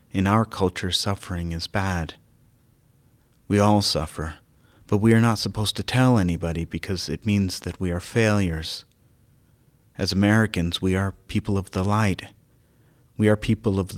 in our culture, suffering is bad. We all suffer but we are not supposed to tell anybody because it means that we are failures. As Americans, we are people of the light. We are people of